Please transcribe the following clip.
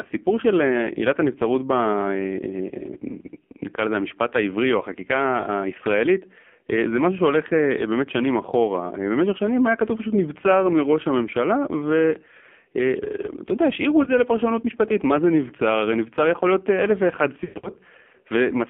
הסיפור של אה, עילת הנבצרות ב... אה, אה, נקרא לזה המשפט העברי או החקיקה הישראלית, אה, זה משהו שהולך אה, באמת שנים אחורה. אה, במשך שנים היה כתוב פשוט נבצר מראש הממשלה, ו... אתה יודע, השאירו את זה לפרשנות משפטית. מה זה נבצר? נבצר יכול להיות אלף ואחד סיבות. ומצחיק